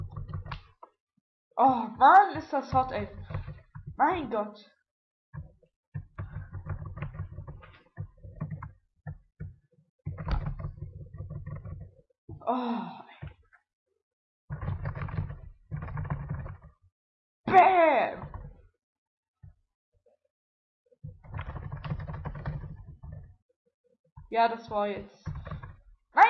Oh, wann ist das hot, ey. Mein Gott. Oh. Bam! Ja, das war jetzt. Nein!